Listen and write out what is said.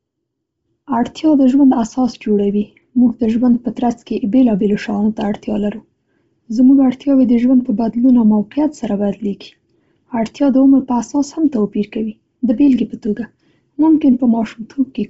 اړتیا د ژوند اساس جوړوي. موږ د ژوند په ترڅ کې بېلابېلو شیانو ته اړتیا لرو. زموږ اړتیاوې د ژوند په بدلون او موقعیت سره بدلېږي. اړتیا د عمر په اساس هم توپیر کوي. د بېلګې په توګه ممکن په ماشومتوب کې